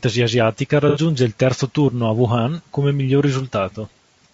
asiatica raggiunge il terzo turno a Wuhan come miglior risultato.